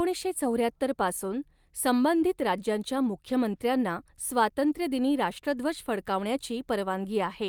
एकोणीसशे चौऱ्याहत्तर पासून संबंधित राज्यांच्या मुख्यमंत्र्यांना स्वातंत्र्यदिनी राष्ट्रध्वज फडकावण्याची परवानगी आहे.